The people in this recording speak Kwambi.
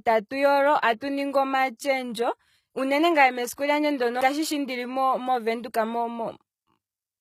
tatu yolo tatu ningi omatshendjo, uunene ngaye esiku landje ndono, ngaashi shi ndili movenduka, mo- mo-